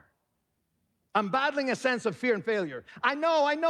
I'm battling a sense of fear and failure. I know, I know